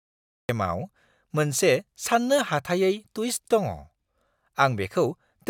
गेमआव मोनसे सान्नो हाथायै टुइस्ट दङ। आं बेखौ